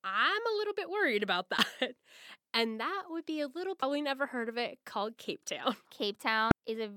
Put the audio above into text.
I'm a little bit worried about that. And that would be a little probably never heard of it called Cape Town. Cape Town is a